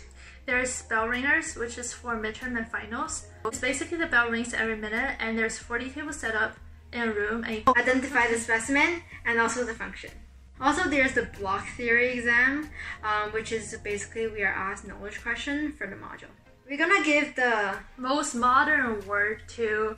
There's bell ringers, which is for midterm and finals. It's basically the bell rings every minute and there's 40 tables set up in a room and identify the specimen and also the function. Also, there's the block theory exam, um, which is basically we are asked knowledge question for the module. We're gonna give the most modern word to